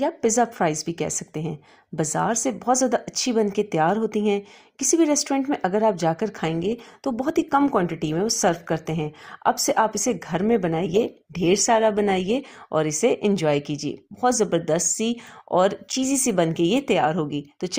या pizza fries भी कह सकते हैं बाज़ार से बहुत ज़्यादा अच्छी बन के तैयार होती हैं किसी भी रेस्टोरेंट में अगर आप जाकर खाएंगे तो बहुत ही कम क्वांटिटी में वो सर्व करते हैं अब से आप इसे घर में बनाइए ढेर सारा बनाइए और इसे इन्जॉय कीजिए बहुत ज़बरदस्त सी और चीज़ी सी बन के ये तैयार होगी तो